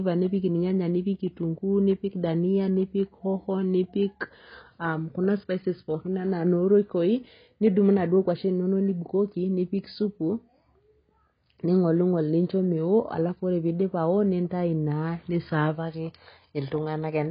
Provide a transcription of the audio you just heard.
liver nipik ilnyanya nipik  kitunguu nipik dania nipik hoho nipik aa kuna spices pookin anaa nooroikoi nidumu naduo kuashin inonok nibukoki nipik supu ning'oling'ol nincho meo alafu ore peeidip awo nintai naa nisaafaki iltung'anak.